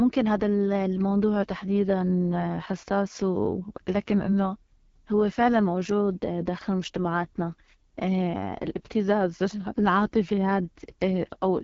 ممكن هذا الموضوع تحديدا حساس لكن إنه هو فعلا موجود داخل مجتمعاتنا آه، الابتزاز العاطفي هذا آه، أو